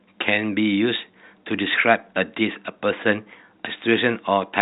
can be used to describe a dish a person a situation or